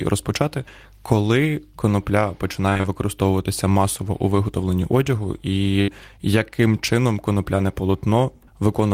розпочати. Коли конопля починає використовуватися масово у виготовленні одягу, і яким чином конопляне полотно виконувало